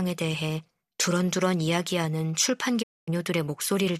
대해 두런두런 이야기하는 출판계 동료들의 목소리를